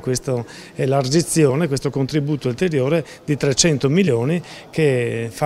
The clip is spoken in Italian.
questa elargizione, questo contributo ulteriore di 300 milioni che fanno